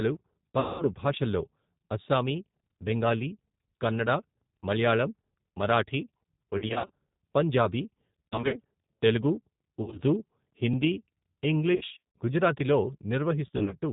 భాషల్లో అస్సామీ, బెంగాలీ, కన్నడ, మలయాళం, మరాఠీ, ఒడియా, పంజాబీ, తమిళ్, తెలుగు, ఉర్దూ, హిందీ, ఇంగ్లిష్, గుజరాతీ లో నిర్వహిస్తున్నట్టు